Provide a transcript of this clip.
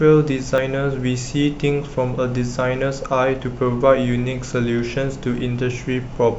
designers we see things from A designer's eye to provide unique solutions to industry